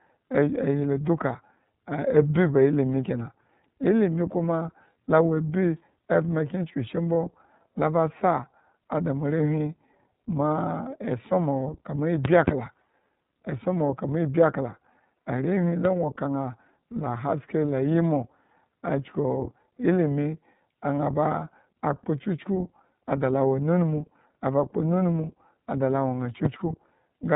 ña bii ba ilimi kena, ilimi kuma la abi evma kyen, chuku eshir mbola ba sa ada moarewhi mah esson mo wo kama ibyi akala esson mo wo kama ibyi akala arewhi la gno kaña, la haske la ayimo achuku ilimi aña ba kpo chuchku ada ba wo nummu, aba nummu ada la wo ña chuchku nga